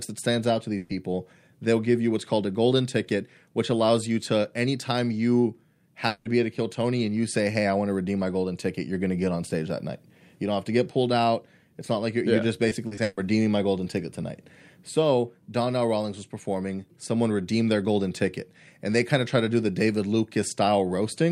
that stands out to these people, they'll give you what's called a golden ticket, which allows you to anytime you happen be at a kill Tony and you say, "Hey, I want to redeem my golden ticket," you're going to get on stage that night. You don't have to get pulled out. It's not like you're, yeah. you're just basically saying, "I'm redeeming my golden ticket tonight." So Donnell Rawlings was performing. Someone redeemed their golden ticket, and they kind of try to do the David Lucas style roasting